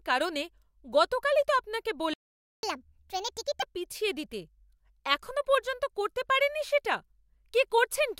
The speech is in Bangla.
কারণে গতকালই তো আপনাকে বললাম ট্রেনের টিকিটটা পিছিয়ে দিতে, এখনও পর্যন্ত করতে পারেননি সেটা, কি করছেন